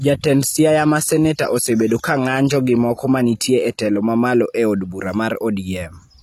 Jatend Siaya ma seneta osebedo ka ng�anjo gi moko manitie e telo mamalo e od bur mar ODM